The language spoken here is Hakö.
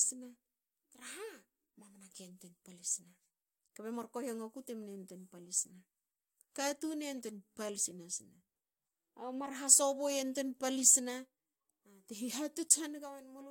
palisne traha mamana ka yantwein palisne kbe murkohiongo ku te mne yantuein palisna. Katun e yantuein palis nasne, u mar hasobu e yantwein palisne. te hihatots hanga wen mulu